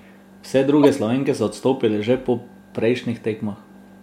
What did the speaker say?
Vse druge Slovenke so odstopile že po prejšnjih tekmah.